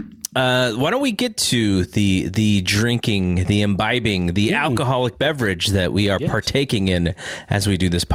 uh, why don't we get to the the drinking, the imbibing, the mm. alcoholic beverage that we are yes. partaking in as we do this